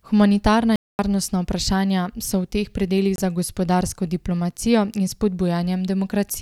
Humanitarna varnostna vprašanja so v teh predelih za gospodarsko diplomacijo in spodbujanjem demokracije.